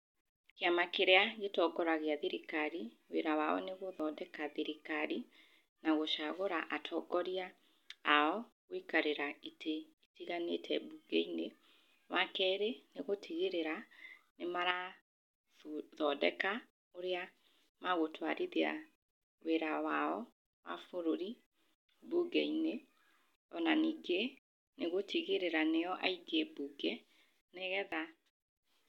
Kĩama kĩrĩa gĩtongoragia thirikari wĩra wao nĩ gũthondeka thirikari na gũcagũra atongoria ao gũikarĩra itĩ itiganĩte mbunge-inĩ. Wakerĩ nĩgũtigĩrĩra nĩmarabu, thondeka ũrĩa magũtwarithia wĩra wao wa bũrũri mbunge-inĩ, ona ningĩ nĩ gũtigĩrĩra nĩo aingĩ mbunge nĩgetha